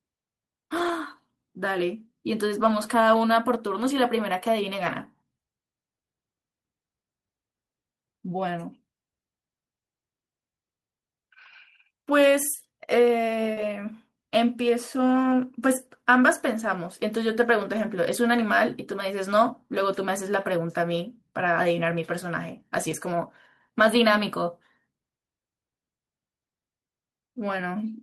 ¡Ah! Dale. Y entonces vamos cada una por turnos y la primera que adivine gana. Bueno, Pues eh, empiezo, pues ambas pensamos. Entonces yo te pregunto, ejemplo, ¿es un animal? Y tú me dices no, luego tú me haces la pregunta a mí para adivinar mi personaje. Así es como más dinámico. Bueno,